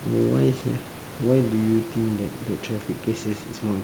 why sia why do you think that the traffic cases is more